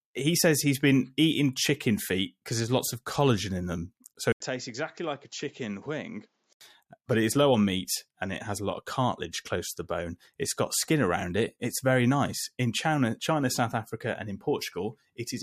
he says he's been eating chicken feet because there's lots of collagen in them. So it tastes exactly like a chicken wing, but it is low on meat and it has a lot of cartilage close to the bone. It's got skin around it. It's very nice. In China, China, South Africa, and in Portugal, it is